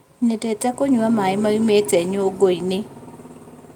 Nyendete kũnyua maĩ maumĩte nyũngũinĩ